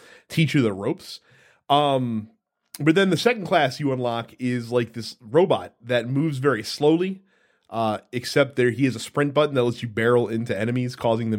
teach you the ropes um but then the second class you unlock is like this robot that moves very slowly uh, except there, he has a sprint button that lets you barrel into enemies, causing them